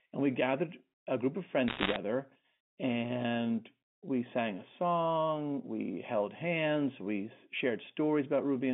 and we gathered a group of friends together, and we sang a song, we held hands, we shared stories about Ruby and